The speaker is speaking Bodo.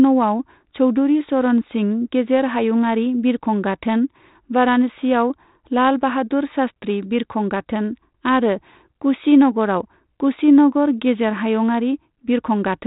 लख्नौआव चौधुरी चरण सिं गेजेर हायुङारि बिरखं गाथोन, वाराणसीआव लाल बाहादुर शास्त्री बिरखं गाथोन आरो कुशीनगराव कुशीनगर गेजेर हायुङारि बिरखं गाथोन